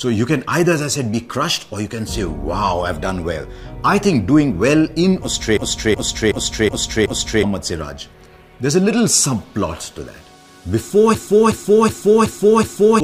So you can either, as I said, be crushed or you can say, wow, I've done well. I think doing well in Australia Mohammed Siraj. There's a little subplot to that. Before